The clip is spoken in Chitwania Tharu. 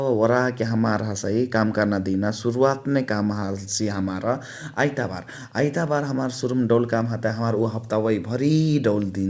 ओराके हमार हसइ काम कर्ना दिन सुरुवात नइ काम हसिय हमार आइतबार । आइतबार हमार सुरु मा डउल काम हतइ हमार उव हप्तवइ भरी डउल दिन